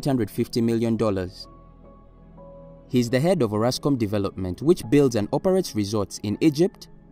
$850 million. He is the head of Orascom Development, which builds and operates resorts in Egypt,